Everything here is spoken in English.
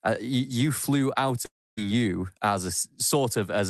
uh, you, you, flew out EU as a sort of as